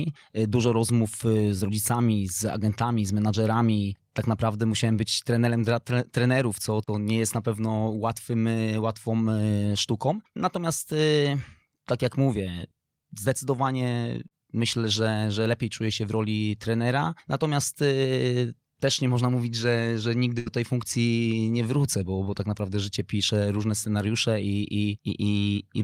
Dużo rozmów z rodzicami, z agentami, z menadżerami, tak naprawdę musiałem być trenerem dla trenerów, co, co nie jest na pewno łatwym, łatwą sztuką. Natomiast, tak jak mówię, zdecydowanie myślę, że, że lepiej czuję się w roli trenera. Natomiast też nie można mówić, że, że nigdy do tej funkcji nie wrócę, bo, bo tak naprawdę życie pisze różne scenariusze i, i, i, i, i,